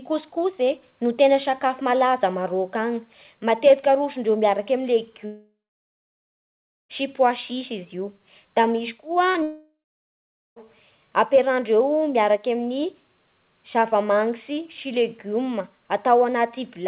couscous e no tena sakafo malaza a Marôka agny. Matetiky arosondreo miaraky amin'ny legioma, sy pois chiche izy io. Da misy koa ampiarahandreo miaraky amin'ny zava-manitsy sy legioma atao anaty